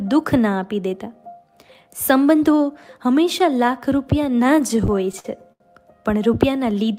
દુઃખ ના આપી દેતા સંબંધો હંમેશા લાખ રૂપિયાના જ હોય છે પણ રૂપિયાના લીધે